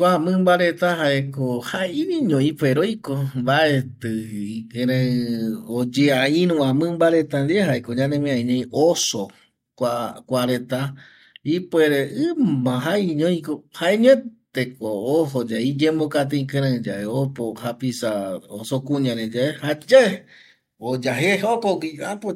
Kua mimba reta jaeko ipuere jaiño oiko mbaeti ikirei oyea iruva mimba reta ndie jaeko ñanemiari ñai oso, kuareta ipuere ima jaiño oiko jaeñoeteko ojo yae iyembokate ikireiyae opo japisa oso kuñare yae jayae oya je jokogui apoyae